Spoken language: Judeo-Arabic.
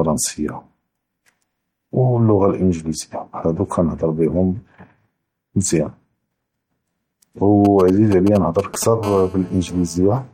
אלפרנסיה ו אללוג’ה אלאנגליזיה הד’וק כנהדר בהאם מזיאן, ו עזיז עליא נהדר כתר באלאנגליזיה,